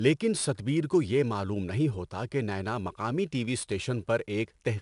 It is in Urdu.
لیکن ستبیر کو یہ معلوم نہیں ہوتا کہ نینا مقامی ٹی وی اسٹیشن پر ایک